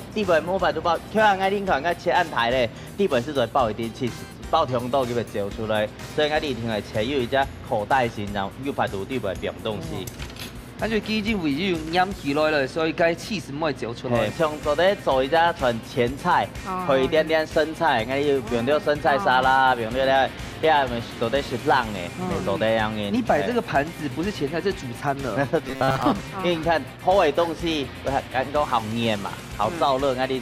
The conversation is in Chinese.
地板摸把都爆，叫人爱听讲人家切暗台咧，地板是在爆一点，气爆强度就会造出来，所以人家你听下切有一只口袋型，然后又把土地块平东西。感觉鸡精味已经腌起来了，所以该起是不会出来。像昨天做一只纯前菜，配一点点生菜，俺又不用了生菜沙拉，不用了了，底下们昨天是浪的，昨的样的。你摆这个盘子不是前菜，是主餐了。是主餐啊！你看好的东西，感觉好黏嘛，好燥热，俺哩